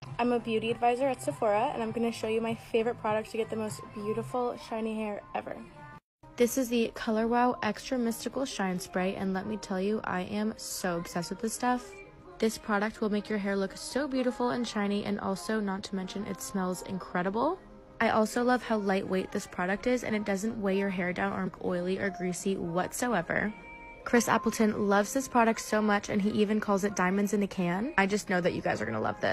I'm a beauty advisor at Sephora and I'm going to show you my favorite product to get the most beautiful shiny hair ever. This is the Color Wow Extra Mystical Shine Spray and let me tell you I am so obsessed with this stuff. This product will make your hair look so beautiful and shiny and also not to mention it smells incredible. I also love how lightweight this product is and it doesn't weigh your hair down or look oily or greasy whatsoever. Chris Appleton loves this product so much and he even calls it diamonds in a can. I just know that you guys are going to love